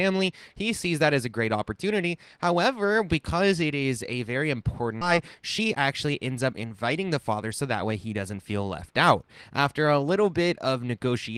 family, he sees that as a great opportunity. However, because it is a very important July, she actually ends up inviting the father so that way he doesn't feel left out. After a little bit of negotiating